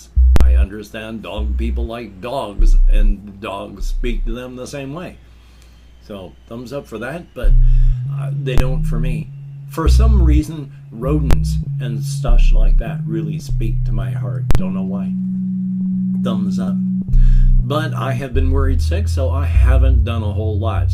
understand dog people like dogs, and dogs speak to them the same way. So thumbs up for that, but uh, they don't for me. For some reason, rodents and stuff like that really speak to my heart. Don't know why. Thumbs up. But I have been worried sick, so I haven't done a whole lot.